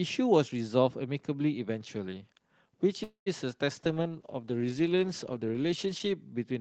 issue was resolved amicably eventually which is a testament of the resilience of the relationship between